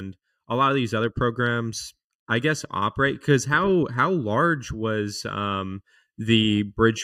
a lot of these other programs I guess operate because how how large was um, the bridge